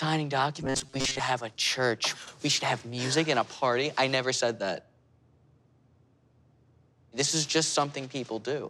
signing documents, we should have a church. We should have music and a party. I never said that. This is just something people do.